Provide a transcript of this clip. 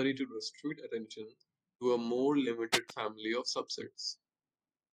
to restrict attention to a more limited family of subsets.